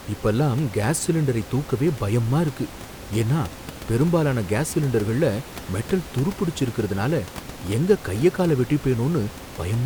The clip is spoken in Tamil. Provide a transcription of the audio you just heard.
இப்பல்லாம் கேஸ் சிலிண்டரை தூக்கவே பயமா இருக்கு ஏன்னா பெரும்பாலான கேஸ் சிலிண்டர்கள்ல மெட்டல் துருப்பிடிச்சி இருக்கறதுனால எங்க கையக்கால வெட்டிபேனோனு பயமா